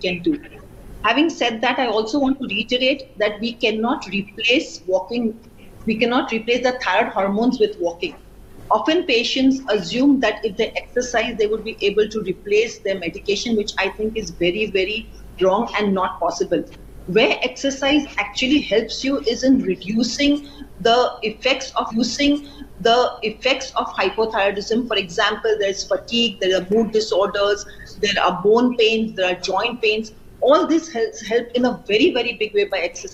can do. Having said that, I also want to reiterate that we cannot replace walking, we cannot replace the thyroid hormones with walking. Often patients assume that if they exercise, they would be able to replace their medication, which I think is very, very wrong and not possible where exercise actually helps you is in reducing the effects of hypothyroidism. For example, there's fatigue, there are mood disorders, there are bone pains, there are joint pains. All this helps help in a very, very big way by exercise.